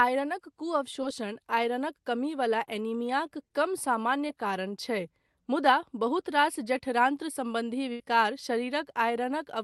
आयरनक कुअवशोषण आयरनक कमी वला एनीमियाक कम सामान्य कारण छै, मुदा बहुतरास जठरान्त्र सम्बन्धी विकार शरीरक आयरनक